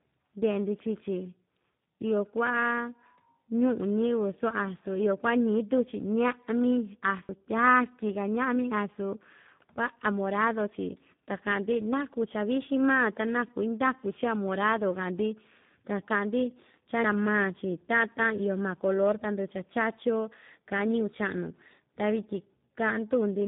ndyeꞌe‑ndi chii‑chi iyo kuaꞌa ñuꞌu ñiyɨvɨ soo azu iyo kuaꞌa ñiꞌi tuku‑chi ñaꞌmi azu tyaki kaa ñaꞌmi azu vaꞌa morado‑chi ta kaꞌa‑ndi naku cha vixi maa ta naku indaku‑chi a morado kaꞌa‑ndi ta kaꞌa‑ndi chañi kaa maa‑chi taꞌan taꞌan iyo maa color tandɨꞌɨ cha chachi‑yo kaꞌan ñiyɨvɨ chaꞌnu ta vityin kaꞌan tuku‑ndi